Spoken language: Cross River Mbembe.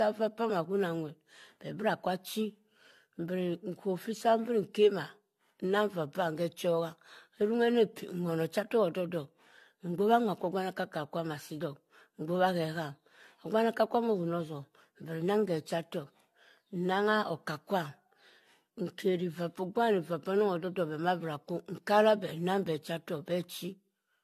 sah eva pam ahira nwere beh bura akwa achi mbere nkwu achi fisah buron nchi nkema namhi evapam khe etwa erong neh pi nwon ocha tokk edok odok ngbowa nwa koh ogbanaka kwam asi dok mgbu wa heh ham ogbanaka kwam uhun otom bere nenbi ocha tokk enanghu oka kwam nkeri eva pah ogbe eva poh onung edok edok nah buru akwu mkan beh enang beh ocha tokek achi.